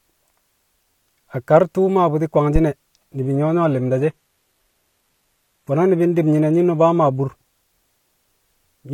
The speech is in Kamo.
A kar tṵṵ maa bṵti̱ kwangshi̱n e̱, ni̱bi̱ nyu̱wo̱ nyu̱wo̱ li̱mda she̱. Fo̱no̱ ni̱bi̱ ndi̱b nyi̱ne̱ nyi̱ Nu̱ba Maa bur.